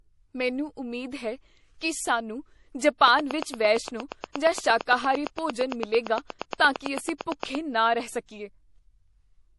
ਮੈਨੂੰ ਉਮੀਦ ਹੈ ਕੀ ਸਾਨੂੰ ਜਪਾਨ ਵਿੱਚ ਵੈਸ਼ਨੂੰ ਜਾਂ ਸ਼ਾਕਾਹਾਰੀ ਭੋਜਨ ਮਿਲੇਗਾ ਤਾਂ ਕੀ ਅਸੀਂ ਭੁੱਖੇ ਨਾ ਰਹਿ ਸਕੀਏ।